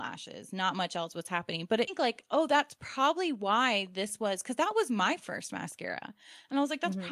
lashes. Not much else was happening, but it think like, oh, that's probably why this was because that was my first mascara, and I was like, that's mm-hmm.